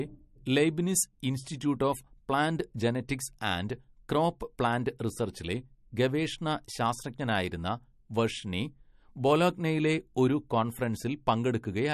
Leibniz institute of plant genetics and crop plant റിസർച്ചിലെ ഗവേഷണ ശാസ്ത്രജ്ഞനായിരുന്ന വർഷ്നി ബൊലോഗ്നയിൽ ഒരു കോൺഫറൻസിൽ പങ്കെടുക്കുകയായിരുന്നു.